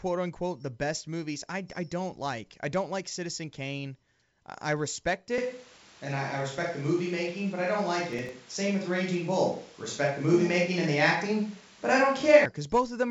quote unquote the best movies, I, I don't like. I don't like Citizen Kane. I, respect it, and I, I, respect the movie making, but I don't like it. Same with Raging Bull. Respect the movie making and the acting, but I don't care because both of them